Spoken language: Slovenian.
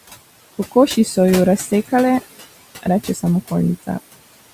Kokoši so ju razsekale, reče samokolnica.